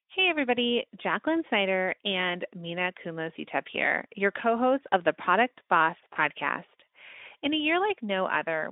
Hey, everybody, Jacqueline Snyder and Mina Khounlo here, your co hosts of the Product Boss podcast. In a year like no other,